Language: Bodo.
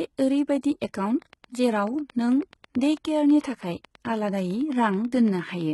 ओरैबायदि एकाउन्ट जेराव नों डे केयारनि थाखाय आलादायै रां दोन्नो हायो।